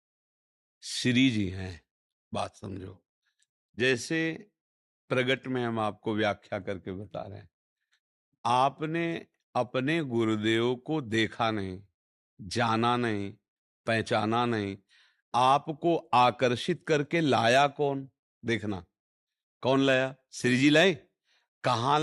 श्री जी हैं बात समझो जैसे प्रगट में हम आपको व्याख्या करके बता रहे हैं आपने अपने गुरुदेव को देखा नहीं जाना नहीं पहचाना नहीं आपको आकर्षित करके लाया कौन देखना कौन लाया श्री जी लाए कहाँ